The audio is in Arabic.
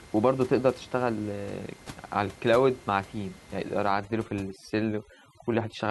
وبرضه تقدر تشتغل آه، على الكلاود مع تيم يعني تقدر اعدله في السيل وكل واحد يشتغل